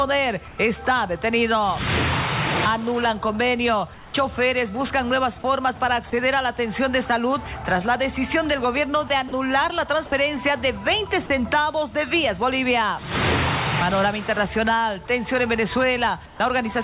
poder, está detenido. Anulan convenio. Choferes buscan nuevas formas para acceder a la atención de salud tras la decisión del gobierno de anular la transferencia de 20 centavos de Vías Bolivia. Panorama internacional, tensión en Venezuela. La Organización